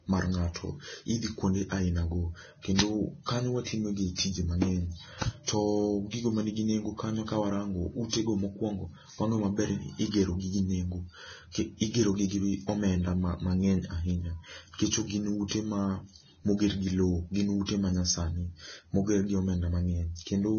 mar ng'ato. Idhi kuonde ainago kendo kanyo watimo gi tije mang'eny. To gigo mani gi nengo kanyo ka warango, ute go mokuongo wang'eyo maber ni igero gi gi nengo, igero gi gi omenda mang'eny ahinya nikech gin ute ma oger gi lowo gin ute manyasani moger gi omenda mang'eny. Kendo